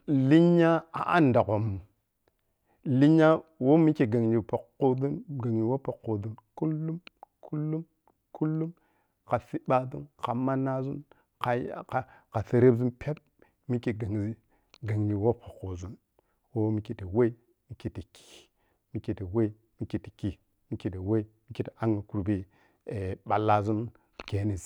cindoghum, linya woh mikhe ghanji pokuzun, ghanji woh pokuzun kulhum kullum, kullum kha serep zun kha manazun kha-kha zun pep mikhe ghanzi ghanzi woh pokuzun weh mikhe ta angwho kuba balazun kheni